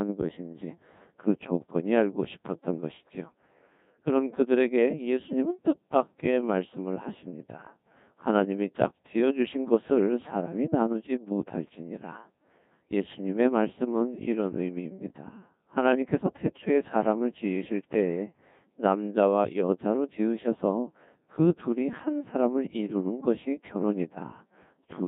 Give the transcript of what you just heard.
것인지 그 조건이 알고 싶었던 것이지요. 그런 그들에게 예수님은 뜻밖의 말씀을 하십니다. 하나님이 짝지어 주신 것을 사람이 나누지 못할지니라. 예수님의 말씀은 이런 의미입니다. 하나님께서 태초에 사람을 지으실 때에 남자와 여자로 지으셔서 그 둘이 한 사람을 이루는 것이 결혼이다. 둘이